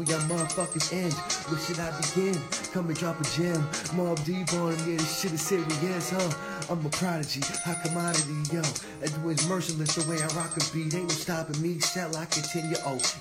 where your motherfuckers end. Where should I begin? Come and drop a gem. Mobb Deep on him, yeah, this shit is serious, huh? I'm a prodigy, hot commodity, yo. It was merciless the way I rock a beat. Ain't no stopping me, shall I continue? Oh,